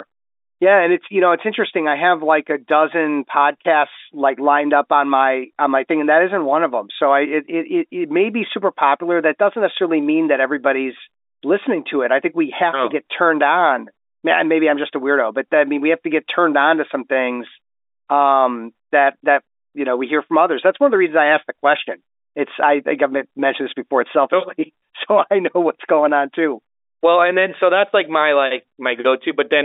yeah and it's you know it's interesting i have like a dozen podcasts like lined up on my on my thing and that isn't one of them so i it it, it may be super popular that doesn't necessarily mean that everybody's listening to it i think we have oh. to get turned on maybe i'm just a weirdo but that, i mean we have to get turned on to some things um that that you know we hear from others that's one of the reasons i asked the question it's I think I've mentioned this before. It's selfishly, so I know what's going on too. Well, and then so that's like my like my go to, but